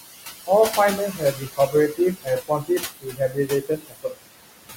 all five men have been cooperative and responsive to rehabilitation efforts